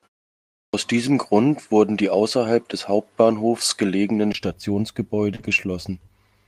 Aus diesem Grund wurden die außerhalb des Hauptbahnhofs gelegenen Stationsgebäude geschlossen.